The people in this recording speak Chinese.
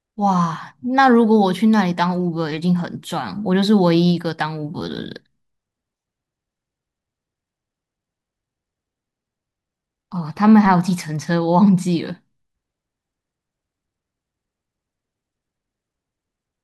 哇，那如果我去那里当 Uber 已经很赚，我就是唯一一个当 Uber 的人。哦，他们还有计程车，我忘记了。